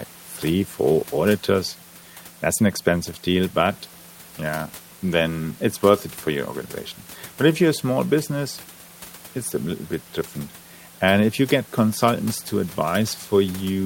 three, four auditors. That's an expensive deal. But yeah, then it's worth it for your organization. But if you're a small business, it's a little bit different. And if you get consultants to advise for you